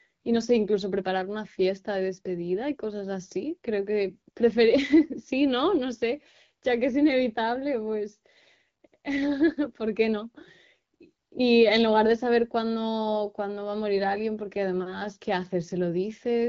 y no sé, incluso preparar una fiesta de despedida y cosas así. Creo que preferir, sí, ¿no? No sé, ya que es inevitable, pues, ¿por qué no? Y en lugar de saber cuándo, cuándo va a morir alguien, porque además, ¿qué haces? ¿Se lo dices?